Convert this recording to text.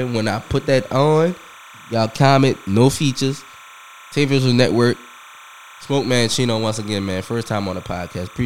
When I put that on, y'all comment, no features. Tay Visuals Network, Smoke Manchino. once again, man. First time on the podcast.